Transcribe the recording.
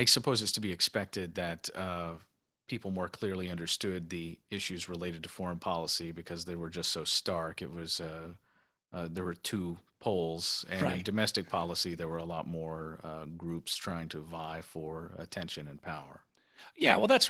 suppose it's to be expected that uh, people more clearly understood the issues related to foreign policy because they were just so stark. It was uh, uh, there were two poles, and right. in domestic policy there were a lot more uh, groups trying to vie for attention and power. Yeah, well, that's